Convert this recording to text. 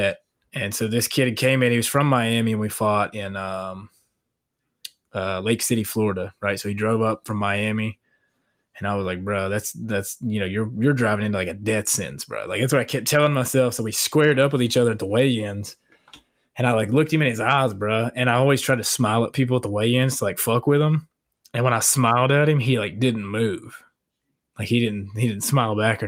And so this kid came in. He was from Miami, and we fought in um, uh, Lake City, Florida, right? So he drove up from Miami, and I was like, "Bro, that's that's you know you're you're driving into like a death sentence, bro." Like that's what I kept telling myself. So we squared up with each other at the weigh-ins, and I like looked him in his eyes, bro. And I always try to smile at people at the weigh-ins to like fuck with them. And when I smiled at him, he like didn't move, like he didn't he didn't smile back or